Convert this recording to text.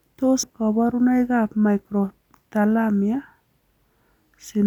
Tos koborunoikab Microphthalmia